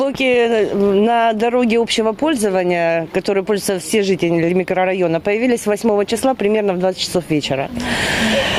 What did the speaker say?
Блоки э, на дороге общего пользования, которые пользуются все жители микрорайона, появились 8 числа примерно в 20 часов вечера.